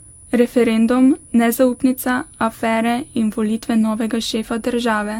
Referendum, nezaupnica, afere in volitve novega šefa države.